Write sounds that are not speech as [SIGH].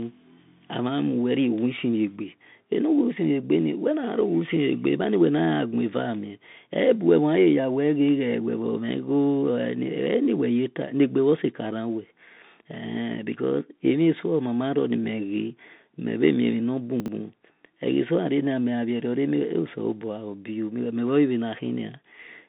avemuwe rewishmiga anowishmiga ni wena rawishega ahia weni enagava ami ebuweniyea we we vovniguo [HESITATION] eomiweyita nagavesacarawa éé becuase amiso mama ọ- o nimeve mivamumi nobubu egasogaor megaverora mewe eselebua obiu miwe mio e vani hin